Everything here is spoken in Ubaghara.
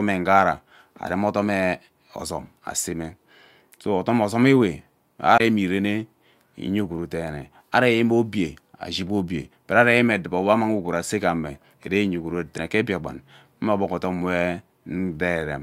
me ughara arem odome ozom asema so odom ozom ewe aghana reme irene iye ugwuru deene are mime oobie ashi agba obie but aremime edubo we ammang ugwuru ase gbume ire iye ugwuru deene ke Biakpan mme ogbog odom we nverem